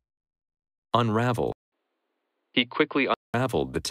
Unravel. He quickly unraveled the